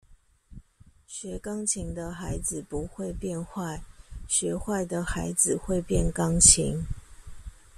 學鋼琴的孩子不會變壞，學壞的孩子會變鋼琴